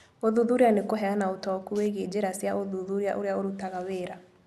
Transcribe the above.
Gũthuthuria nĩ kũheana ũtaũku wĩgiĩ njĩra cia ũthuthuria ũrĩa ũrutaga wĩra.